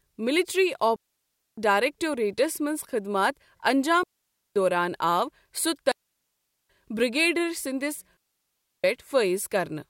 Military directorates منٛز خٕدمات انٛجام دوران آو سُہ بِرٛگیڈِیَر سٕنٛدِس پیٹھ فٲیض كرنہٕ۔